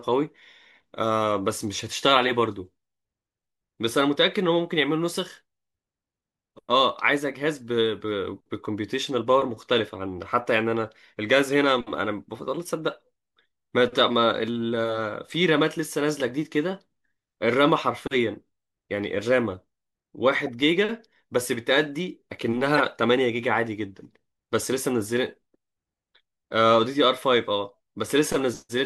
قوي آه بس مش هتشتغل عليه برضو بس انا متأكد ان هو ممكن يعملوا نسخ اه عايزة جهاز ب... ب... بكمبيوتيشنال باور مختلف عن حتى يعني انا الجهاز هنا انا بفضل تصدق ما... ت- ما... ال... آه، في رامات لسه نازلة جديد كده الرامة حرفيا يعني الرامة واحد جيجا بس بتأدي أكنها 8 جيجا عادي جدا بس لسه منزلين آه دي دي ار 5 اه بس لسه منزلينها